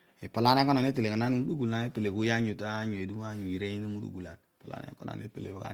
inon idi bho inon arooy iloghom, but ibha bho pibha ami na loghom, nakilighu mudugul